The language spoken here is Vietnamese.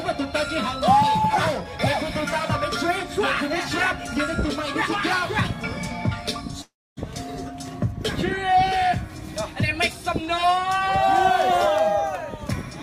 mà tụi tao chỉ hằng Thành